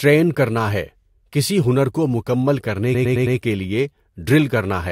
Train کرنا ہے، کسی ہنر کو مکمل کرنے کے لئے، ڈرل کرنا ہے۔